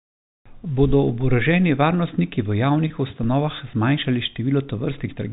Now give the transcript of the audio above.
Bodo oboroženi varnostniki v javnih ustanovah zmanjšali število tovrstnih